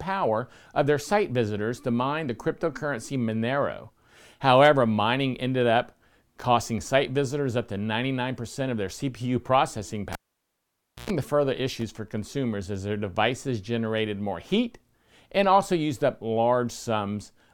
power of their site visitors to mine the cryptocurrency Monero. However, mining ended up costing site visitors up to 99% of their CPU processing to further issues for consumers as their devices generated more heat and also used up large sums